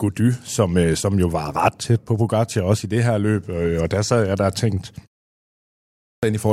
Gody, som, øh, som jo var ret tæt på Pogacar også i det her løb. Øh, og der sad jeg der og tænkt, sig ind i forhold